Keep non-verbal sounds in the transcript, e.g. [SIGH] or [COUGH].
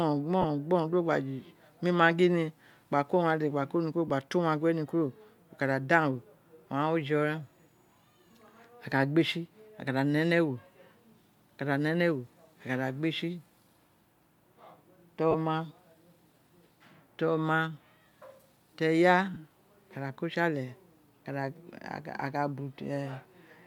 gborou gborou do gba ji mi maggi ni gba ko urun ghan we gba ko no gba tu uwagwe ni kuro o ka ka dangbo [NOISE] aiu oje re a ka gbe tsi a ka ne ne wo a ka da gbe tsi toma toma teya aka da ko tsi ale aka nu te [HESITATION]